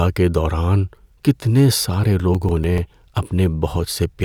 کے دوران کتنے سارے لوگوں نے اپنے بہت سے